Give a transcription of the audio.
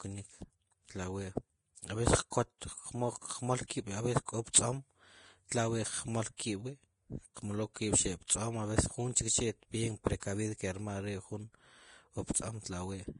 chuknik talwi' a veces kmolkib' k'o ri ptzom tlawi' kmolkib' kmlokib' xe' ptzom aveces jun chikchi' bien precabido ker ma jun wu ptzom talawi'